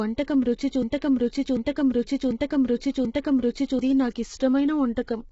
వంటకం రుచి ఇది నాకిష్టమైన వంటకం.